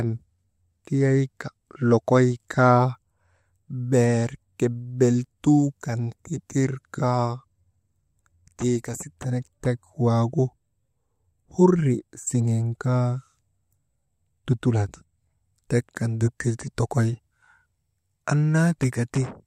tiyayka lokoy kaa, beer kepbel tuu kan ti tir kaa, tii kasik tenek tek waagu huri siŋen kaa tutulandi, tek kan dittirti tokoy, annaa tika ti